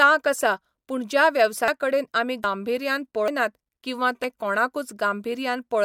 तांक आसा पूण ज्या वेवसाया कडेन आमी गांभिऱ्यान पळयनात किंवा ते कोणूच गांभिऱ्यान